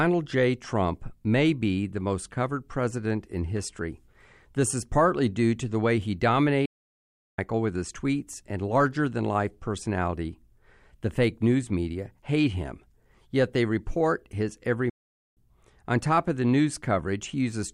Donald J. Trump may be the most covered president in history. This is partly due to the way he dominates cycle with his tweets and larger than life personality. The fake news media hate him, yet they report his every On top of the news coverage, he uses